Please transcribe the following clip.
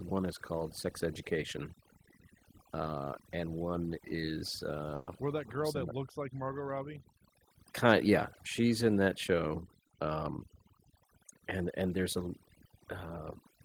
One is called Sex Education, uh, and one is uh, where that girl that, that looks like Margot Robbie. Kind of, yeah, she's in that show. Um, and and there's a, um,